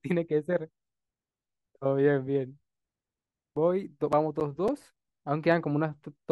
tiene que ser. Oh, bien, bien. Voy, do- vamos dos, dos. Aún quedan como unas t-